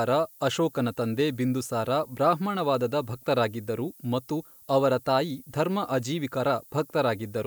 ಅಶೋಕನ ತಂದೆ ಬಿಂದುಸಾರ ಬ್ರಾಹ್ಮಣವಾದದ ಭಕ್ತರಾಗಿದ್ದರು ಮತ್ತು ಅವರ ತಾಯಿ ಧರ್ಮ ಅಜೀವಿಕರ ಭಕ್ತರಾಗಿದ್ದರು.